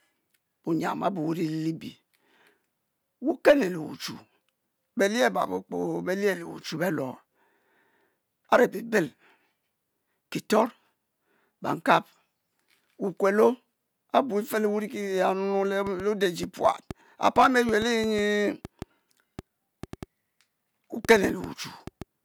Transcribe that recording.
wu’ nyiam a'bu wu'ri le'libie, wu’ keno le wu'chu belie ababo kpoo be-lie le'wuchu be'luo a're be'bel, ketor bankap, wukuelo a'bu e'fele wu'ri kiri ya nu le odajie puat apami a'yuelo enyii wu’ keno le wuchu